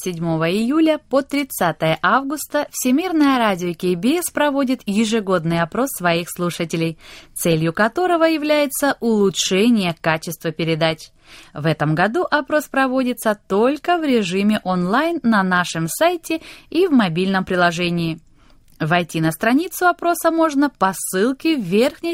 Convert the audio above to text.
июля по 30 августа Всемирное радио КБС проводит ежегодный опрос своих слушателей, целью которого является улучшение качества передач. В этом году опрос проводится только в режиме онлайн на нашем сайте и в мобильном приложении – Войти на страницу опроса можно по ссылке в верхней